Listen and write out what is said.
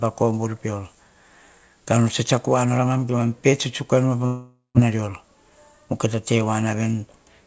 pa komburu pior kanor tsitsiako wanor amam kemam pe tsuktsuk enoma pa panarior mukai ta tewano ma veni